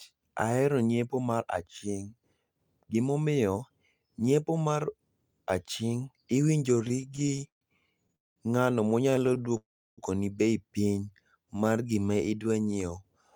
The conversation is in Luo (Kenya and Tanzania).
ahero nyiepo mar aching', gimomiyo nyiepo mar aching' iwinjori gi ng'ano monyalo duokoni bei piny mar gima idwa ng'iewo,